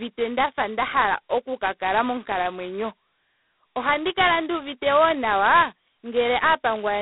ndafa nda hala ndika hale monkalamwenyo. Ohandi kala wo nduuvite nawa ngele aapangwa